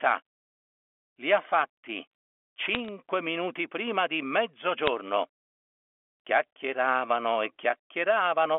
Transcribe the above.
Li ha fatti cinque minuti prima di mezzogiorno. Chiacchieravano e chiacchieravano